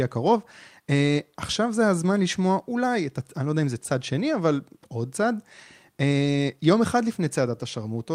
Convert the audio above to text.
הקרוב. אה, עכשיו זה הזמן לשמוע אולי, את, אני לא יודע אם זה צד שני, אבל עוד צד. Uh, יום אחד לפני צעדת השרמוטות,